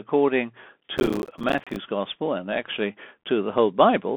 according to Matthew's gospel and actually to the whole Bible